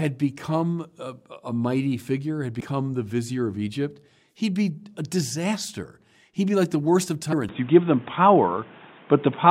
had become a, a, mighty figure, had become the vizier of Egypt, he'd be a disaster. He'd be like the worst of tyrants. You give them power, but the